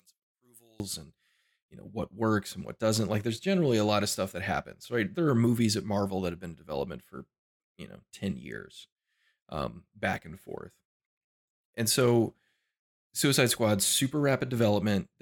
of approvals and you know what works and what doesn't. Like, there's generally a lot of stuff that happens, right? There are movies at Marvel that have been in development for you know ten years, um, back and forth, and so. Suicide Squad, super rapid development.